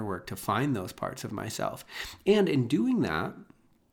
work to find those parts of myself. And in doing that,